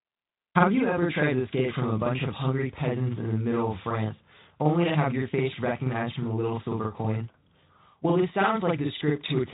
Have you ever tried to escape from a bunch of hungry peasants in the middle of France, only to have your face recognized from a little silver coin? Well, this sounds like the script to a